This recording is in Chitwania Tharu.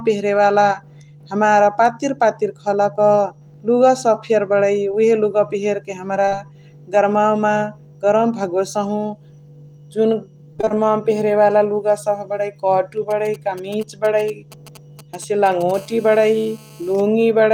पेहेरवाला बणइ । हमार पातिर पातिर खलक लुगा सबह फेरी बणइ । उहे लुगवा पेहर पेहर हमरा गरमावमा गरम भगोसहु । जुन गरमवमा पेहेरवाला लुगा सबह बणइ, कटु बणइ, कमिज बणइ, लङोट बणइ, लुङी बणइ,